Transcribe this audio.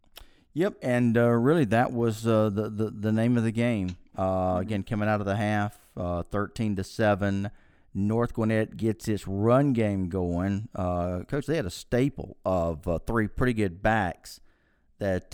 Yep, and uh, really that was uh, the, the, the name of the game. Uh, mm-hmm. again, coming out of the half, uh, thirteen to seven. North Gwinnett gets its run game going. Uh, coach, they had a staple of uh, three pretty good backs that